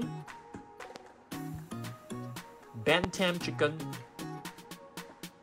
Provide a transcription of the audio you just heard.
Bantam Chicken,